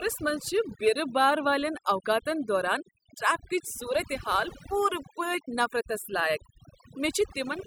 منٛز چھِ بیرٕ بارٕ والین اوقاتن دوران ٹریفکٕچ صورت حال پوٗرٕ پٲٹھۍ نفرتس لایق ۔ مےٚ چھِ تِمن